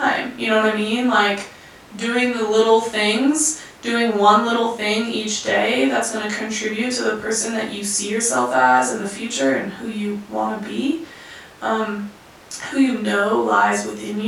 time. You know what I mean? Like doing the little things, doing one little thing each day that's going to contribute to the person that you see yourself as in the future and who you want to be. Um, who you know lies within